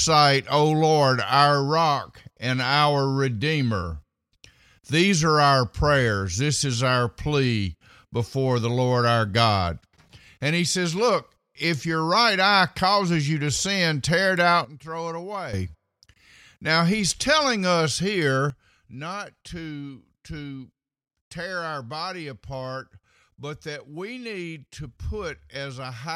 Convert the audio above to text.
sight, O Lord, our rock and our redeemer. These are our prayers. This is our plea before the Lord our God. And he says, Look, if your right eye causes you to sin, tear it out and throw it away. Now he's telling us here not to to tear our body apart, but that we need to put as a high